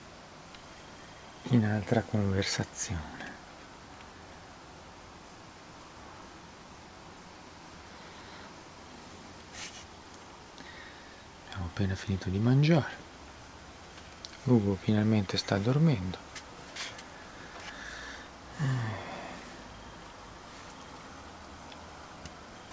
in altra conversazione. Abbiamo appena finito di mangiare. Ugo finalmente sta dormendo.